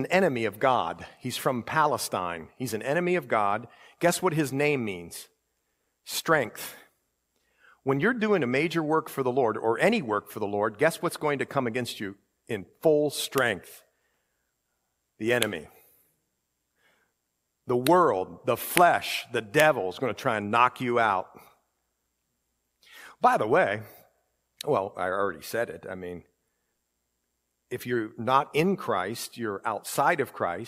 enemy of God. He's from Palestine. He's an enemy of God. Guess what his name means? Strength. When you're doing a major work for the Lord or any work for the Lord, guess what's going to come against you in full strength? The enemy. The world, the flesh, the devil is going to try and knock you out. By the way, well, I already said it. I mean, if you're not in Christ, you're outside of Christ,